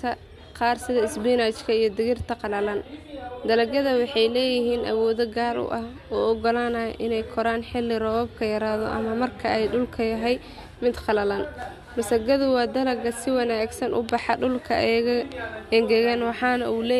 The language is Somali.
qaar sida isbinaajka iyo digirta qallalan. Dalagyadan waxay leeyihiin awoodo gaar ah oo u oggolaanaya inay koraan xilli roobaadka yaraado ama marka ay dhulku yahay mid qalalan. Masagadu waa dalag si wanaagsan ugu baxa dhulka engegan waxana uu